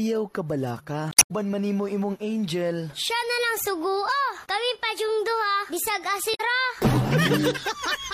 Ayaw ka balaka. Kauban man nimo imong angel. Siya na lang suguo. Ah, kami pa yung duha. Bisag asin ra.